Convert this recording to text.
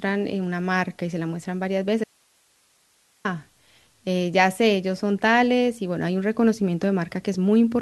eh, una marca y se la muestran varias veces, ah, eh, ya sé, ellos son tales, y bueno, hay un reconocimiento de marca que es muy